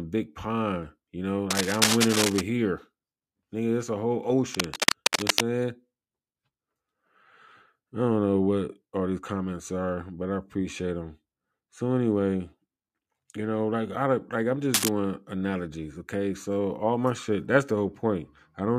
big pond, you know? Like I'm winning over here. Nigga, it's a whole ocean. You know what I'm saying? I don't know what all these comments are, but I appreciate them. So anyway, you know, like I like I'm just doing analogies, okay? So all my shit, that's the whole point. I don't